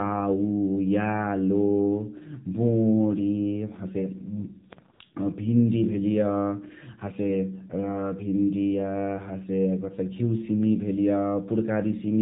केराउ, यालो, बोणि, हसे भिन्डी भेलिय । हसे अ भिन्डिया अ हसे कथसाइ घ्युसिमिया भेलिय, पुणकारी सिमिया